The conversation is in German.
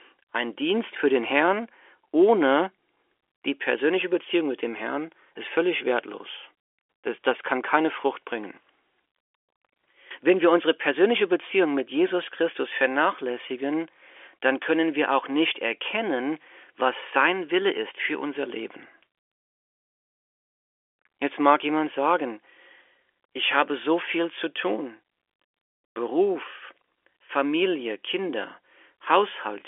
Ein Dienst für den Herrn ohne die persönliche Beziehung mit dem Herrn ist völlig wertlos. Das, das kann keine Frucht bringen. Wenn wir unsere persönliche Beziehung mit Jesus Christus vernachlässigen, dann können wir auch nicht erkennen, was sein Wille ist für unser Leben. Jetzt mag jemand sagen, ich habe so viel zu tun. Beruf, Familie, Kinder, Haushalt,